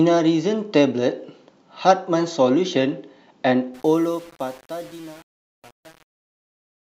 Cinnarizine Tablets Hartman's Solution and Olopatadine Patanol